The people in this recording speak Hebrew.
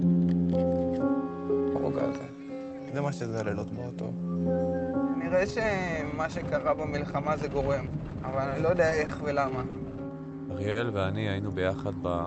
זה מה שזה הלילות באוטו. נראה שמה שקרה במלחמה זה גורם, אבל אני לא יודע איך ולמה. אריאל ואני היינו ביחד